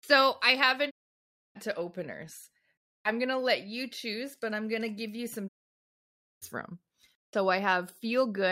So I have a to openers. I'm going to let you choose, but I'm going to give you some from. So I have feel good